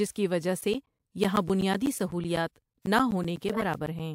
جس کی وجہ سے یہاں بنیادی سہولیات نہ ہونے کے برابر ہیں ۔